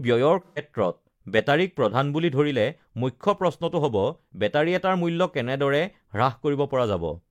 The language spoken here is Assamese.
ব্যয়ৰ ক্ষেত্ৰত বেটাৰীক প্ৰধান বুলি ধৰিলে, মুখ্য প্ৰশ্নটো হ'ব: বেটাৰী এটাৰ মূল্য কেনেদৰে হ্ৰাস কৰিব পৰা যাব?